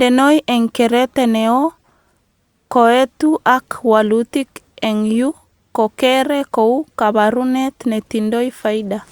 Kendenoi eng kerete neo koetu ak walutik eng yu ko kere kou kabarunet netindoi faida